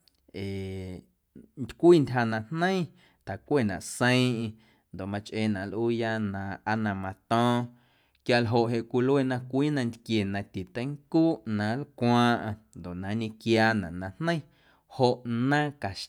ee ntcwi ntyja na jneiⁿ, tjacwenaꞌ seiiⁿꞌeiⁿ ndoꞌ machꞌeenaꞌ aa na nlꞌuuya na mato̱o̱ⁿ quialjoꞌ jeꞌ cwiluena cwii nantquie na titeincuuꞌ na nlcwaaⁿꞌaⁿ ndoꞌ na nñequiaanaꞌ na jneiⁿ joꞌ naaⁿ catxi,